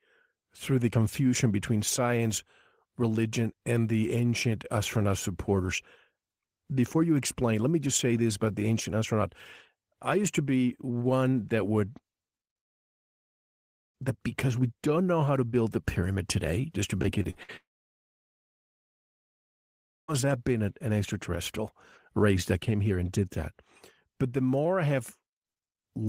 through the confusion between science, religion, and the ancient astronaut supporters. Before you explain, let me just say this about the ancient astronaut. I used to be one that would that because we don't know how to build the pyramid today, just to make it must have been an extraterrestrial race that came here and did that. But the more I have